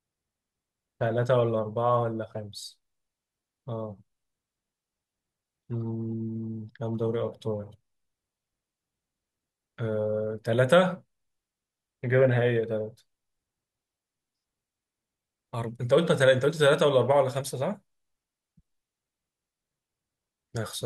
ثلاثة ولا أربعة ولا خمسة؟ آه مم، كام دوري أبطال؟ آه ثلاثة إجابة نهائية ثلاثة أرب... أنت قلت تل... أنت قلت ثلاثة ولا أربعة ولا خمسة صح؟ يا